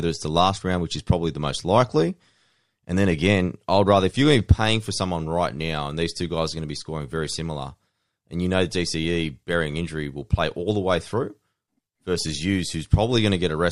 whether it's the last round, which is probably the most likely. And then again, I'd rather if you're paying for someone right now, and these two guys are going to be scoring very similar, and you know DCE bearing injury will play all the way through, versus Hughes, who's probably going to get a rest